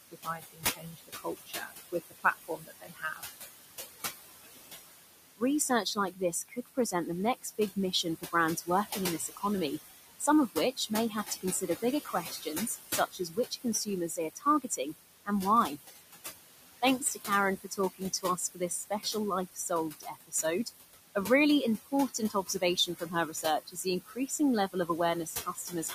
society and change the culture with the platform that they have. Research like this could present the next big mission for brands working in this economy, some of which may have to consider bigger questions, such as which consumers they are targeting and why. Thanks to Karen for talking to us for this special Life Solved episode. A really important observation from her research is the increasing level of awareness customers